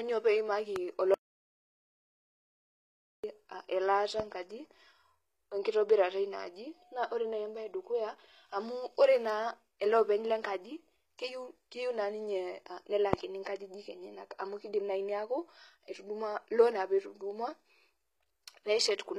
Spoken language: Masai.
kanyioo peimaki olopeny elaata enkaji, wenkitobirata inaaji, na ore nai ebae edukuya amu ore naa ele openy lenkaji, keyieu naa ninye nelaki inkajijik enyanak. Amu kidim nai neeku, etudumua lon apa etudumua peshet kuna